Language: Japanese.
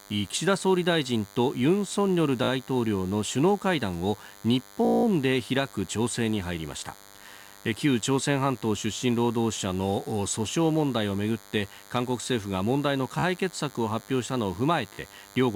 岸田総理大臣とユン・ソンニョル大統領の首脳会談を日本で開く調整に入りました旧朝鮮半島出身労働者の訴訟問題をめぐって韓国政府が問題の解決策を発表したのを踏まえて両